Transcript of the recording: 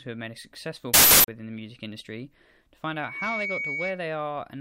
who have made a successful career within the music industry to find out how they got to where they are and